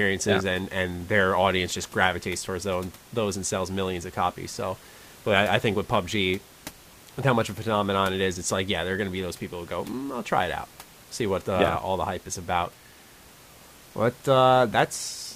experiences, yeah. and and their audience just gravitates towards those and sells millions of copies. So, but I, I think with PUBG, with how much of a phenomenon it is, it's like yeah, there are going to be those people who go, mm, I'll try it out, see what the, uh, yeah. all the hype is about. But uh, that's